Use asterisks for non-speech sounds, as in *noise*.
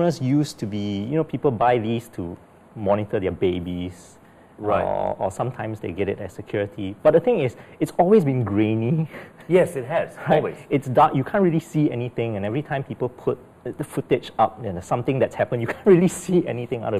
used to be. You know, people buy these to monitor their babies, Right. Or, or, sometimes they get it as security. But the thing is, it's always been grainy. *laughs* Yes, it has, right? always. It's dark, you can't really see anything, and every time people put the footage up and you know, something that's happened, you *laughs* can't really see anything out of